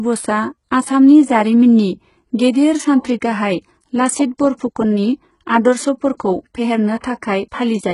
दिवसआ आसामनि जारिमिननि गेदेर सान्थ्रिगाहाय लचित बरफुकननि आदर्शफोरखौ फेहेरनो थाखाय फालिजायो।